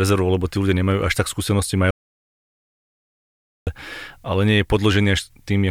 rezervu, lebo tí ľudia nemajú až tak skúsenosti, majú ale, ale nie je podložený až tými,